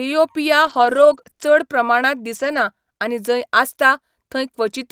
amblyopia हो रोग चड प्रमाणांत दिसना आनी जंय आसता थंय क्वचितच